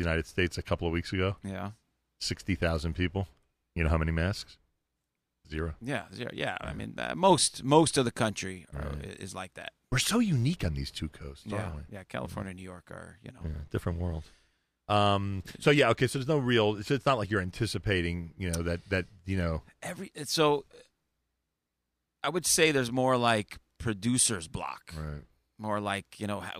the United States a couple of weeks ago. Yeah, sixty thousand people. You know how many masks? Zero. Yeah, zero. Yeah, I mean uh, most most of the country are, uh, right. is like that. We're so unique on these two coasts. Yeah, yeah. California, and New York are you know yeah, different world. Um. So yeah. Okay. So there's no real. So it's not like you're anticipating. You know that that you know every. So I would say there's more like producer's block. Right more like you know